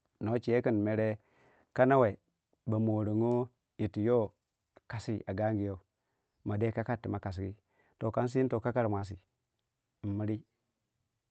no chekin mere kanwe bamorongo irtuyo kasi a gaguyou made akari tuma kasgi toh kan sin toh kakari mwasi. Nmiri